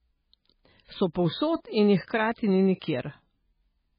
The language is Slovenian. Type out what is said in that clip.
So povsod in jih hkrati ni nikjer.